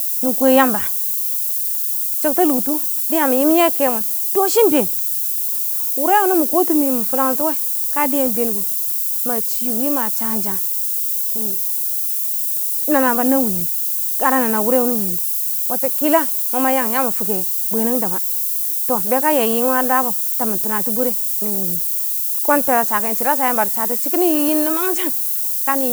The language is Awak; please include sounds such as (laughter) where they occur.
nɪ kwɛ yamba shakta lʊktʊ dɪ ya mɪ yɪɪm yɛ kɛmwɛ dɔshɪ ɪng been wʊrɛ wɪnɪ mɪ kɔtu mɪ fʊlangtɔ wɛ (noise) ka dɪya ɪng been kʊ ma shɪ wɪ ma sham sham mɪ nana ba nab ɪng wɪ wɪ kara nana wʊrɛ wʊnɪ wɔ ba nab ɪng wɪ wɪ watakila mɔ ma yagɪn ya mɪ fʊkɛ bwɛnɛng daban toh bɛka yɛ yɪɪm wɛ, a dabɔ tam mɪ (unintelligible) bwere mɪ kɔn tɛshɔ a sha kɛ, shɪdɔ a sha yamba shɪ kɪ (noise) nɪ yɪ yɪm nɪmanshang ka nɪ yɪ